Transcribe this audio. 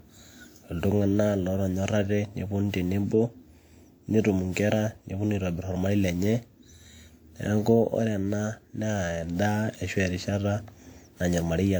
iltung'anak lootonyorrate neponu tenebo netum inkera neponu aitobirr ormarei lenye niaku ore ena endaa ashu erishata nanya ormarei